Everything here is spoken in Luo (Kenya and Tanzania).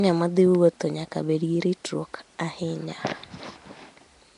ma dhi wuotho ​​nyaka bed gi ritruok ahinya